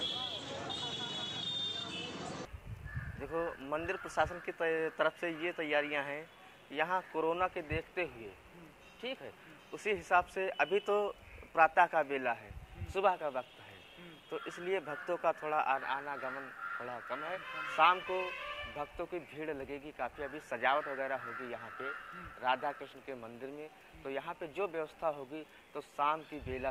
देखो मंदिर प्रशासन की तरफ से ये तैयारियां हैं यहाँ कोरोना के देखते हुए ठीक है उसी हिसाब से अभी तो प्रातः का बेला है सुबह का वक्त है तो इसलिए भक्तों का थोड़ा आनागमन थोड़ा कम है शाम को भक्तों की भीड़ लगेगी काफ़ी अभी सजावट वगैरह होगी यहाँ पे राधा कृष्ण के मंदिर में तो यहाँ पे जो व्यवस्था होगी तो शाम की बेला